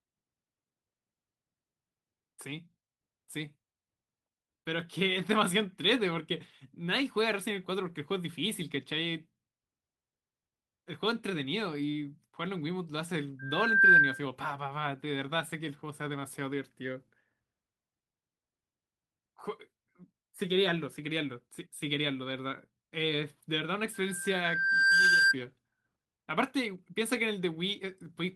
Sí, sí, pero es que es demasiado entrete, porque nadie juega Resident Evil Cuatro porque el juego es difícil, ¿cachai? El juego es entretenido y jugarlo en Wiimote lo hace el doble entretenido. Así como, pa, pa, pa, de verdad sé que el juego sea demasiado divertido. Ju- si quería hazlo, si quería hazlo, si, si quería hazlo, de verdad. Eh, de verdad una experiencia muy divertida. Aparte, piensa que en el de Wii eh, podéis